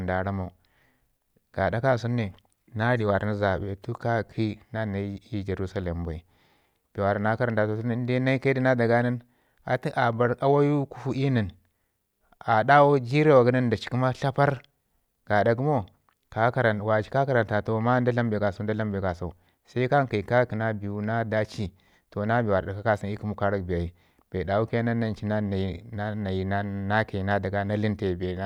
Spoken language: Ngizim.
mi da ramau gada ka sən ne na rii na zabetu ka ki nan nayi Jerusalem bai. Bee mi na karantatau na keu du na daa ga nin, a bar awayau kufu i nən a dawau jerewa gə nin da ti kəma. Haparr gada gəmo waci ka karan- tatau ma da dlam bee kasau sai kan kayi ka ki na bewu na daa ci. Toh na bee wara dəka kasən i kumu karak bai ai, bee dawu ke nan nanchu nan nayi, nan nayi na keu na daa ga na lənteu bee mi